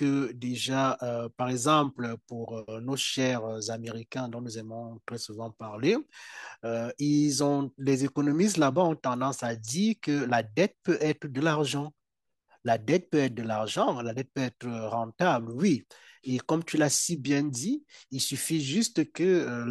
que déjà, euh, par exemple, pour euh, nos chers Américains dont nous aimons très souvent parler, euh, ils ont, les économistes là-bas ont tendance à dire que la dette peut être de l'argent. La dette peut être de l'argent, la dette peut être rentable, oui. Et comme tu l'as si bien dit, il suffit juste que euh,